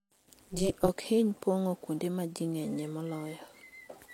Ji ok hiny pong'o kuonde ma ji ng'enyie moloyo.